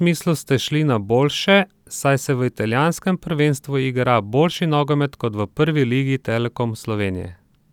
smislu ste šli na boljše, saj se v italijanskem prvenstvu igra boljši nogomet kot v Prvi ligi Telekom Slovenije.